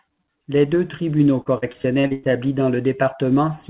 Les deux tribunaux correctionnels établis dans le département